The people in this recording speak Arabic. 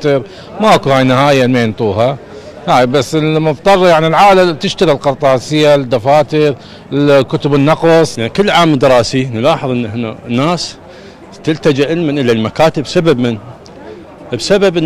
ماكو هاي نهايه ما ينطوها هاي بس المضطر يعني العائله تشتري القرطاسيه الدفاتر الكتب النقص يعني كل عام دراسي نلاحظ ان هنا الناس تلتجئ من الى المكاتب سبب من بسبب